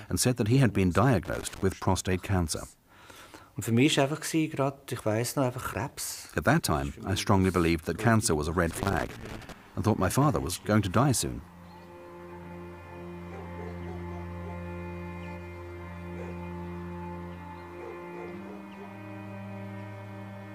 and said that he had been diagnosed with prostate cancer. At that time, I strongly believed that cancer was a red flag and thought my father was going to die soon.